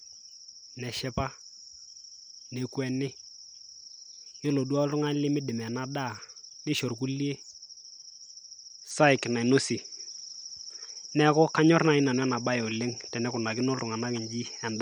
neshipa, nekweni, iyiolo duoo oltungani lemeidim ena daa neisho irkulie psyche nainosie. neeku kanyor naji nanu ena bae oleng teneikunakino iltunganak iji